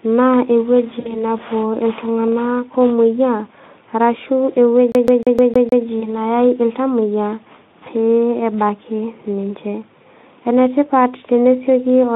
naa ewueji napuo iltung'ana oomwoiyaa, arashu ewueji nayai iltamwoiya pee ebaki ninche. Ene tipat tenesioki